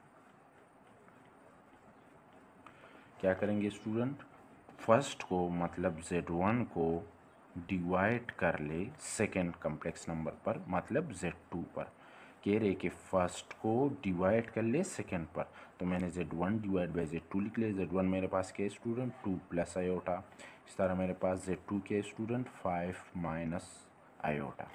क्या करेंगे student first को मतलब जेड वन को डिवाइड कर ले सेकेंड कम्प्लेक्स नंबर पर मतलब जेड टू पर कह रहे कि फर्स्ट को डिवाइड कर ले सेकेंड पर तो मैंने Z one divide by Z two लिख लिया जेड वन मेरे पास के स्टूडेंट टू प्लस आयोटा इस तरह मेरे पास जेड टू के स्टूडेंट फाइव माइनस आयोटा